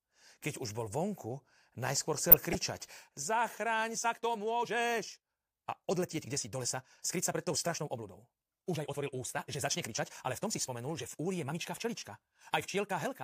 Keď už bol vonku, najskôr chcel kričať Zachráň sa, kto môžeš! A odletieť kde si do lesa, skryť sa pred tou strašnou obludou. Už aj otvoril ústa, že začne kričať, ale v tom si spomenul, že v úli je mamička včelička. Aj včielka Helka